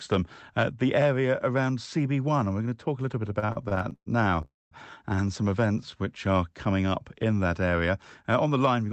them uh, the area around CB1. And we're going to talk a little bit about that now and some events which are coming up in that area. Uh, on the line, we've